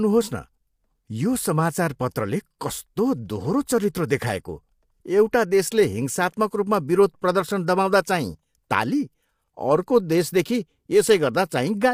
हेर्नुहोस् न, यो समाचारपत्रले कस्तो दोहोरो चरित्र देखाएको। एउटा देशले हिंसात्मक रूपमा विरोध प्रदर्शन दबाउँदा चाहिँ ताली, अर्को देशदेखि यसै गर्दा चाहिँ